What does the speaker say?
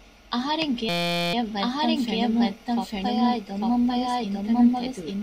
އަހަރެން ގެއަށް ވަތްތަން ފެނުމުން ބައްޕަ އާއި ދޮންމަންމަވެސް އިންތަނުން ތެދުވި